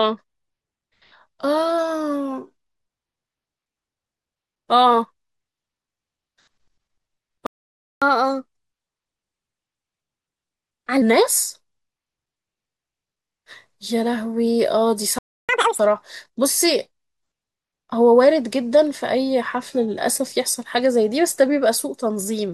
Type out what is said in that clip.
اه اه اه اه اه على الناس يا لهوي اه دي صعبة قوي بصراحة بصي هو وارد جدا في اي حفل للاسف يحصل حاجه زي دي بس ده بيبقى سوء تنظيم